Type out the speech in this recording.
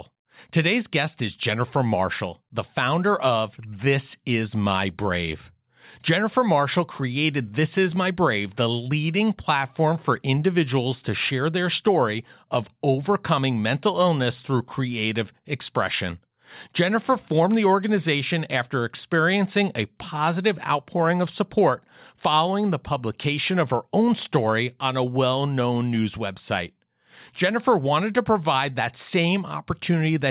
Today's guest is Jennifer Marshall, the founder of This Is My Brave. Jennifer Marshall created This Is My Brave, the leading platform for individuals to share their story of overcoming mental illness through creative expression. Jennifer formed the organization after experiencing a positive outpouring of support following the publication of her own story on a well known news website. Jennifer wanted to provide that same opportunity that